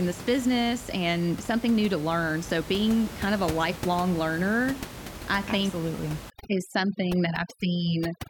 in this business and something new to learn. So, being kind of a mm-hmm. lifelong learner, I think Absolutely is something that I've seen